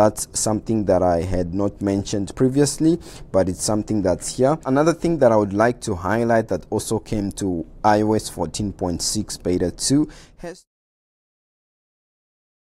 that's something that i had not mentioned previously but it's something that's here another thing that i would like to highlight that also came to iOS 14.6 Beta 2 has to do with the ability to update